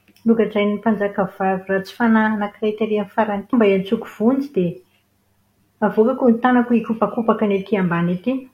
Nogadrain'ny mpanjaka vavy ratsy fanahy anakiray tery amin'ny faran'ny mba hiantsoako vonjy dia avoakako ny tanako hikopakopaka ny ety ambany ety.